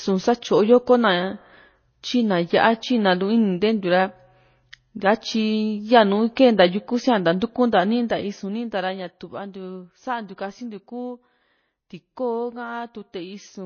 isu satyo yoko´na ña tyiina yá´a tyinalu ini nteentiu ra hatyi yaa´nu kenta yuku sian´ta ntukunta niinta isu nin ta ra ña tuvantiu santiu kasintiu kuu tikoo a tute isu´n